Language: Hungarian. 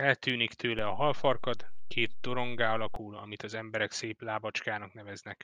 Eltűnik tőle a halfarkad, két doronggá alakul, amit az emberek szép lábacskának neveznek.